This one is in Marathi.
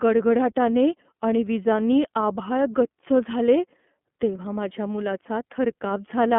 गडगडाटाने आणि विजांनी आभाळ गच्च झाले तेव्हा माझ्या मुलाचा थरकाप झाला.